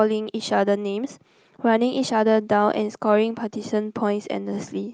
calling each other names running each other down and scoring partisan points endlessly